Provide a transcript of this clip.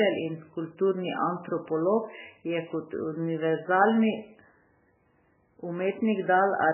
in kulturni antropolog, je kot univerzalni umetnik dal